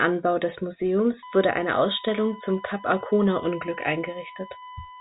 Anbau des Museums wurde eine Ausstellung zum "Cap-Arcona"-Unglück eingerichtet.